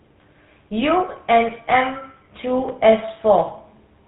U N M two S four